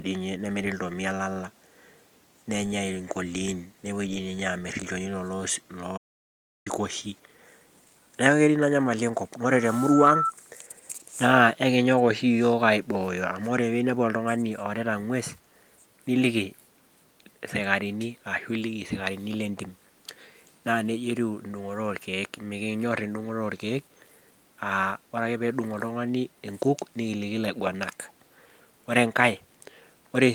dei ninye, nemiri iltomia il'aala, nenyai inkoliin, nepoi ninye aamir ilchonito loo loitikoshi. Neaku ketii naa inyamali enkop, ore te murrua aang' naa ekinyok oshi yook aibooyo amu ore piiniapu oltungani orita engues, niliki isikarini ashu iliki isikarini le intim. Naa neja etiu indung'oto orkiek, mikinyor endung'oto orkiek, ore ake peedung' ortungani inkuuk nikiliki ilainguanak. Ore enkae, ore